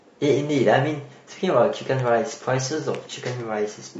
eh indeed I mean speaking about Chicken Rice prices of Chicken Rice is been